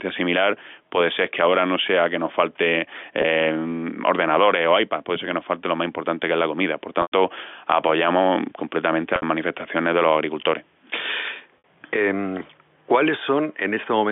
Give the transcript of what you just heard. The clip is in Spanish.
similar, puede ser que ahora no sea que nos falte eh, ordenadores o iPads, puede ser que nos falte lo más importante que es la comida. Por tanto, apoyamos completamente las manifestaciones de los agricultores. Em, ¿Cuáles son en este